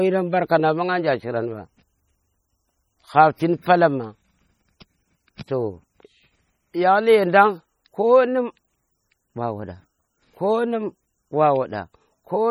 yir mbarkandi ma ngayi shiran mba ha chin palam nang yang lendan ko num wa wada, ko num wa wada,